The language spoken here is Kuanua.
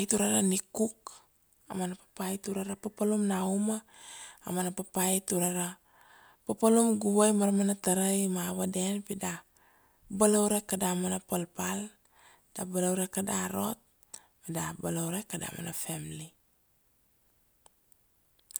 ure ra nikuk, amana papait ure ra papalum na auma, amana papait ure ra papalum guve mara mana tarai ma aveden pi da balaure kada mana palpal, da balaure kada rot, da balaure kada mana family,